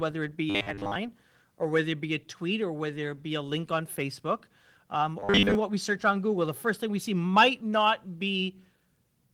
whether it be a headline, or whether it be a tweet, or whether it be a link on Facebook, um, or even what we search on Google, the first thing we see might not be